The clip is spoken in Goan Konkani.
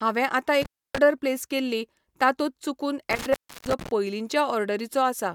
हांवें आतां एक ऑर्डर प्लेस केल्ली, तातूंत चुकून पयलींच्या ऑर्डरीचो आसा.